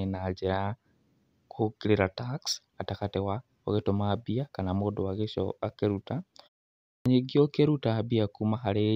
na njĩra ya kũhĩtũkĩra taũĩ gatagatĩ ga ũgĩtũmambia, kana mũndũ agĩ ũkĩruta. nyingĩ ũkĩruta mbia harĩ